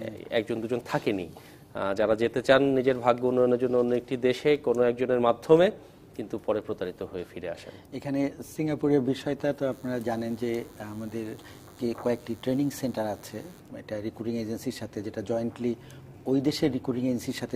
একজন দুজন থাকেনি যারা যেতে চান নিজের ভাগ্য উন্নয়নের জন্য অন্য একটি দেশে কোনো একজনের মাধ্যমে কিন্তু পরে প্রতারিত হয়ে ফিরে আসেন এখানে সিঙ্গাপুরের বিষয়টা তো আপনারা জানেন যে আমাদের যে কয়েকটি ট্রেনিং সেন্টার আছে এটা রিক্রুটিং এজেন্সির সাথে যেটা জয়েন্টলি ওই দেশের রিক্রুটিং এজেন্সির সাথে